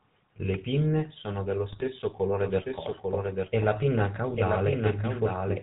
Le pinne sono dello stesso colore del corpo, e la pinna caudale è biforcuta.